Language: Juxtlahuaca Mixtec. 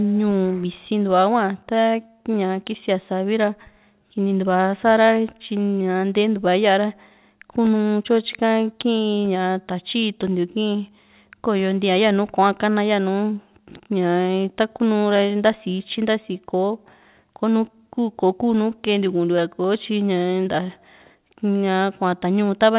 ñuu visintua hua ta kisiam savi ra kinintuva sa´ra tyi ña ntee ntua ya´ra kunuu tyo tyika kii´n ña tatyi itu´n tiu kii´n koyo ntia yanu kò´o a kana yanu ña ta kunu ra ntasi ityi ntasi kò´o nu kò´o kuu kee ntiu ka kuntiu kò´o tyi ñaa ta kua ta ñuu tava